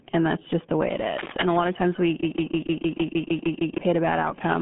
And that's just the way it is. And a lot of times we anticipate a bad outcome